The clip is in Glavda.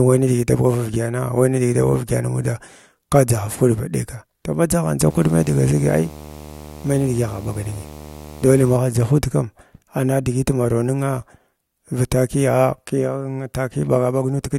wai nidigi da ɓagav ivdyəna wai ni digi da ɓagav ivdyəna anuda ka dʒahar nud ba ɗeka toh ma dʒaghant dʒag kud mai nidiya zihi ai mai nidigi agha ɓaga ninghyi dole magh dʒhud kam ana digit marau ningha bava takiy ah kiya takiy ɓaga ɓag nud